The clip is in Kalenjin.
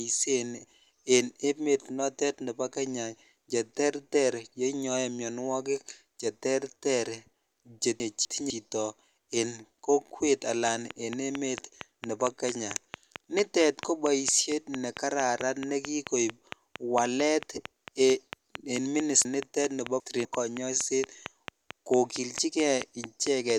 en emet notet Nebo Kenya cheterter chenyoe mionwogik cheterter chetinye chito en kokwet anan en emet nebo Kenya nitet ko poishiet nekararan nekikoib walet en ministri nitet nebo kanyooiseet kokilnjigee icheket